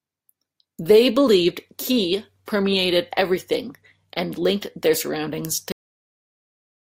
They believed "qi" permeated everything and linked their surroundings